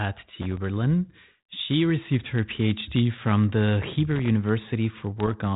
at TU Berlin. She received her PhD from the Hebrew University for work